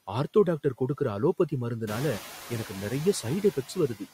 ortho doctor கொடுக்கற allopathy மருந்துனால எனக்கு நிறைய ஸைடு எஃபக்ட்ஸ் வருது